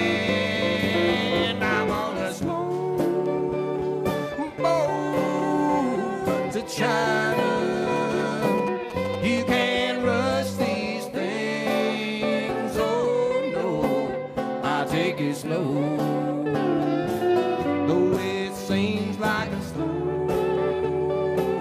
land. I'm on a slow boat to China. take it slow. Though it seems like a slow,